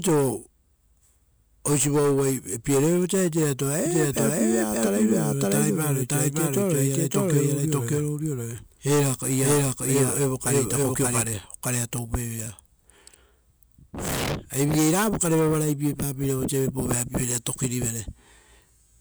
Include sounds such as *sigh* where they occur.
oiso osivuavu vai pierivere vosa eisi vera taraipei, ari era vearopie vira raga tarai rovere, tarai pa roi oiso aitetoa ro ira ragai tokio oro uvio roe. Era ira- e- *noise* evo kareita kokio kave okarea toupai veira. Ari vigei raga vokare vavarai pie papeira vosa viapau vearo pie vira rera tokirivere,